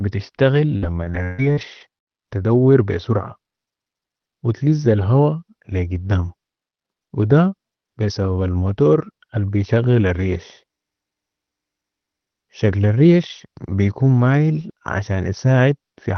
بتشتغل لمن الريش تدور بي سرعة و تلز الهوى لي قدام و ده بي سبب الموتور البيشغل الريش ، شكل الريش بيكو مايل عشان يساعد في